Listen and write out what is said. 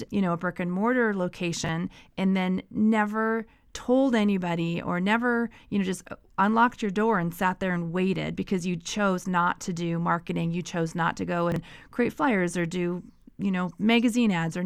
you know, a brick and mortar location and then never told anybody or never, you know, just unlocked your door and sat there and waited because you chose not to do marketing, you chose not to go and create flyers or do, you know, magazine ads or